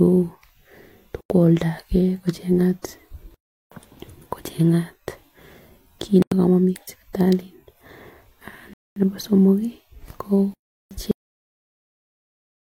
ooh tokwo oldage kochengat kochengat kit nekomomii sipitali aah nebo somok kii ko kerichek